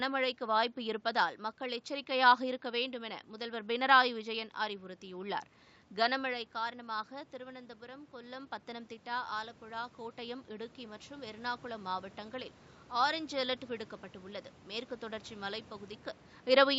கனமழைக்கு வாய்ப்பு இருப்பதால் மக்கள் எச்சரிக்கையாக இருக்க வேண்டும் என முதல்வர் பினராயி விஜயன் அறிவுறுத்தியுள்ளார் கனமழை காரணமாக திருவனந்தபுரம் கொல்லம் பத்தனம்திட்டா ஆலப்புழா கோட்டயம் இடுக்கி மற்றும் எர்ணாகுளம் மாவட்டங்களில் ஆரஞ்சு அலர்ட் விடுக்கப்பட்டுள்ளது மேற்கு தொடர்ச்சி மலைப்பகுதிக்கு இரவு